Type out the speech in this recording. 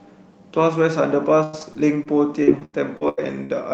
Tuas West Underpass Leng Poh Tian Temple and The